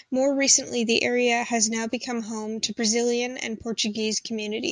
More recently the area has now become home to Brazilian and Portuguese communities.